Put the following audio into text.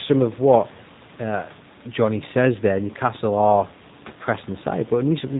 some of what uh, Johnny says there. Newcastle are a pressing side, but in recent